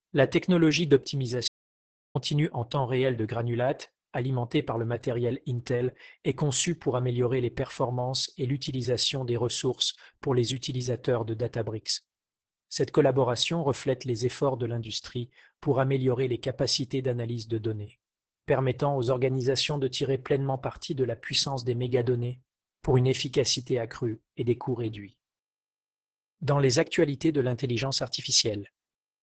La technologie d'optimisation continue en temps réel de Granulate, alimentée par le matériel Intel, est conçue pour améliorer les performances et l'utilisation des ressources pour les utilisateurs de Databricks. Cette collaboration reflète les efforts de l'industrie pour améliorer les capacités d'analyse de données, permettant aux organisations de tirer pleinement parti de la puissance des mégadonnées pour une efficacité accrue et des coûts réduits. Dans les actualités de l'intelligence artificielle,